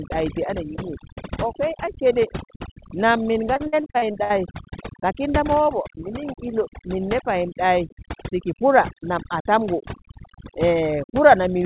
payinɗai ti anangimu, okei a keɗe nam min gan neen Payinɗai takin da mawobo, minin ilo min ne Payinɗai tiki Puda nam atamgu Pura nam min